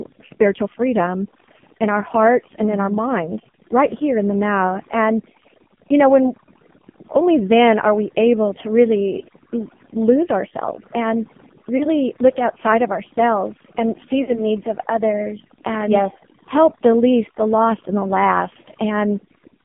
spiritual freedom in our hearts and in our mm-hmm. minds right here in the now. And, you know, when only then are we able to really l- lose ourselves and really look outside of ourselves and see needs of others and yes. help the least, the lost, and the last. And